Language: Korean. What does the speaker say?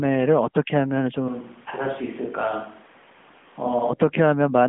판매를 어떻게 하면 좀 잘할 수 있을까? 어, 떻게 하면 많은